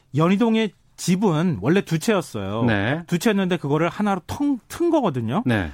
연희동의 집은 원래 두 채였어요. 네. 두 채였는데 그거를 하나로 텅튼 거거든요. 네.